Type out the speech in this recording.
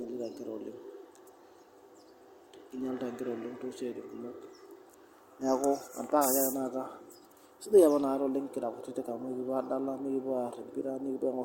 kinyalita nkera oleng, kinyalita nkera toosiatin kumok. Neeku sidai apa inakata kira kutitik amu ekiponu adala ,nikipuo aar empira, nikipuo aingor